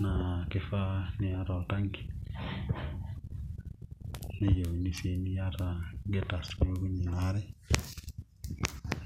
naa kifaa niata oltanki neyieuni sii niata gutters pee iokunyie ina are